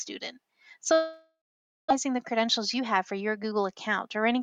student. So recognizing the credentials you have for your Google account or any